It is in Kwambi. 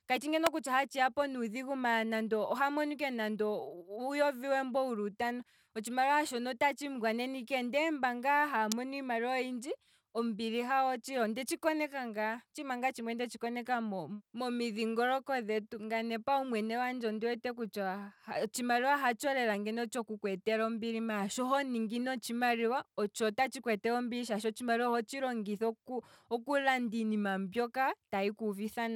kayi ngeno hatshi yapo nuudhigu maala nande ngeno oha mono ike nande uuyovi we wuli utano, otshimaliwa shono otahsimu gwanene ike, ndee mba ngaa haya mono iimaliwa oyindji, ombili hawo, ondetshi koneka ngaa, otshiima ngaa tshimwe ndetshi koneka momidhingoloko dhetu, ngaye pungaye mwene ondi wete kutya otshimaliwa hatsho lela tshoku kweetela ombili, maala sho honingi notshimaliwa ostho tatshi kweetele ombili shaashi otshimaliwa oho tshi longitha okulanda iinima mbyoka tayi kuuvitha